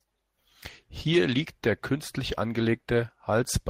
Hier liegt der künstlich angelegte "Halsbach